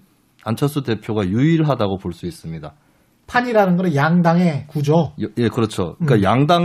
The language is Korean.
안철수 대표가 유일하다고 볼 수 있습니다. 판이라는 거 양당의 구조. 예, 그렇죠. 그러니까 음.